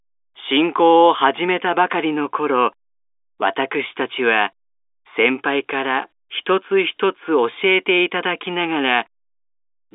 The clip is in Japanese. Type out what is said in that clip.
信仰を始めたばかりの頃、私たちは先輩から一つ一つ教えていただきながら、